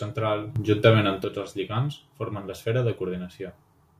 central, juntament amb tots els lligands, formen l'esfera de coordinació.